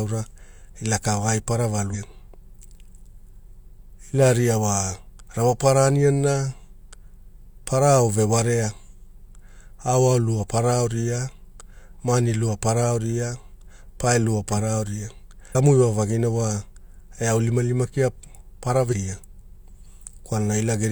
aura lakawai para varuria learia wa raoapara anianinara parao ve varea aoao lua paraoria mani lua paraoria pae lua paraoria kamu iwavagina wa e aunilimalima kea para veniria kwalana ilageria